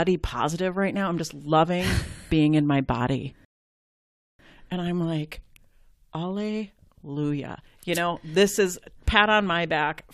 positive right now. I'm just loving being in my body. And I'm like, Alleluia. You know, this is pat on my back